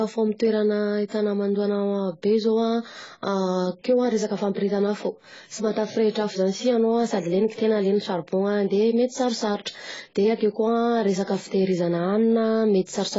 amin'ny toerana ahitana hamandona be zao an akeo an resaka fampiretana afo tsy matafirehitra afo zany sy anao an, sady legna kitaina, legna saribao an, de mety sarotsarotra, de akeo koa resaka fitehirizana hanina mety sarotsarotra